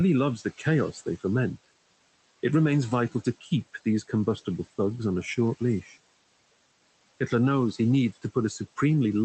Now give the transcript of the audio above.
he loves the chaos they foment, it remains vital to keep these combustible thugs on a short leash. Hitler knows he needs to put a supremely